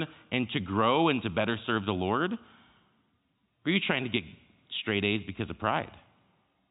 and to grow and to better serve the Lord? are you trying to get straight A's because of pride?